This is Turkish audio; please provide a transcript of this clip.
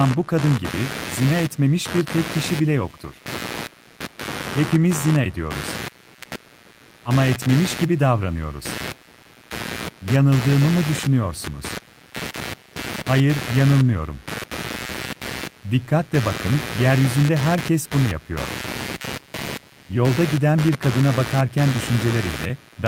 bu kadın gibi zina etmemiş bir tek kişi bile yoktur. Hepimiz zina ediyoruz. Ama etmemiş gibi davranıyoruz. Yanıldığımı mı düşünüyorsunuz? Hayır, yanılmıyorum. Dikkatle bakın, yeryüzünde herkes bunu yapıyor. Yolda giden bir kadına bakarken düşünceleriyle,